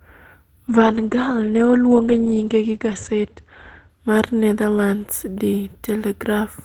Van Gaal ne oluong' nyinge gi gaset mar Netherlands De Telegraf